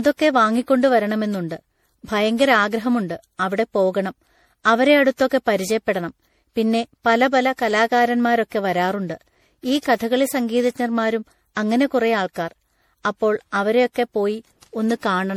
അതൊക്കെ വാങ്ങിക്കൊണ്ട് വരണമെന്നുണ്ട്. ഭയങ്കരാഗ്രഹമുണ്ട്. അവിടെ പോകണം. അവരെയടുത്തൊക്കെ പരിചയപ്പെടണം. പിന്നെ പല പല കലാകാരന്മാരൊക്കെ വരാറുണ്ട്. ഈ കഥകളി സംഗീതജ്ഞർമാരും അങ്ങനെ കുറേ ആൾക്കാര്‍. അപ്പോൾ അവരെയൊക്കെ പോയി ഒന്ന് കാണണം